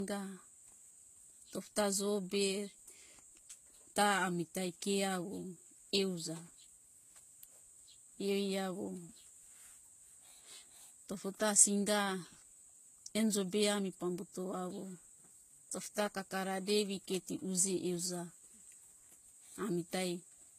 singa tofota jo be ta amita ke awo euja iei awo tofota singa enjo be ami pambuto awo tofota kakara devi keti uji euja amita ai